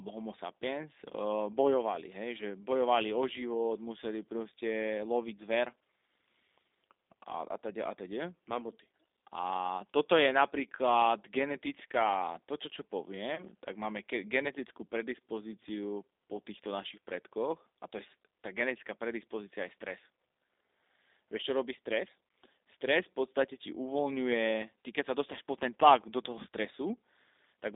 Alebo homo sapiens, uh, bojovali, hej, že bojovali o život, museli proste loviť zver a, a teda, a teda. Mamuty. A toto je napríklad genetická, to čo, čo poviem, tak máme ke- genetickú predispozíciu po týchto našich predkoch a to je, tá genetická predispozícia je stres. Vieš, čo robí stres? stres v podstate ti uvoľňuje, ty keď sa dostaneš pod ten tlak do toho stresu, tak